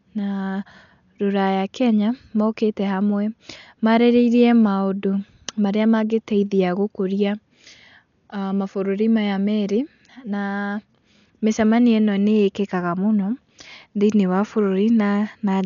na rũraya Kenya mokĩte hamwe. Marĩrĩrie maũndũ marĩa mangĩteithia gũkũria mabũrũri maya merĩ, na mĩcemanio ĩno nĩ ĩkĩkaga mũno thĩinĩĩ wa bũrũri na na